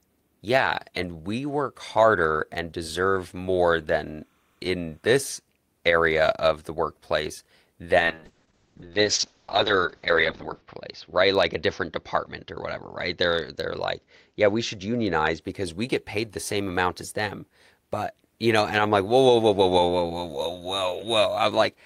yeah, and we work harder and deserve more than in this area of the workplace than this other area of the workplace, right? Like a different department or whatever, right? They're they're like, yeah, we should unionize because we get paid the same amount as them, but you know, and I'm like, whoa, whoa, whoa, whoa, whoa, whoa, whoa, whoa, whoa, whoa. I'm like,